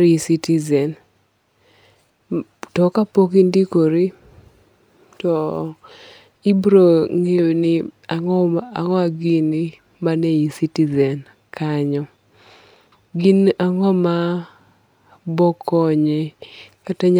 e-citizen. To kapok indikori to ibirong'eyo ni ang'owa gini ma ni e yi e-citizen kanyo. Gin ang'omana bokonye kata